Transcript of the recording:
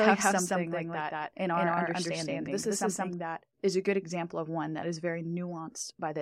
really have something like that in our understanding. This is something that is a good example of one that is very nuanced by the